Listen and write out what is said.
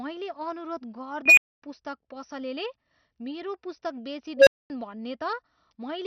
मैले अनुरोध गर्दैमा पुस्तक पसलेले मेरो पुस्तक बेचिदिन्छन् भन्ने त मैले